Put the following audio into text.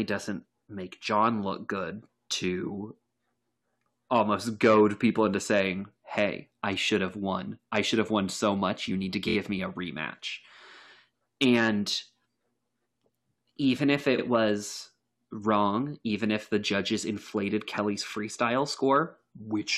doesn't make John look good to almost goad people into saying, hey, I should have won. I should have won so much. You need to give me a rematch. And even if it was wrong, even if the judges inflated Kelly's freestyle score, which